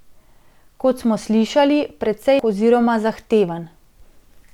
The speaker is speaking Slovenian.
Kot smo slišali, precej oziroma zahteven.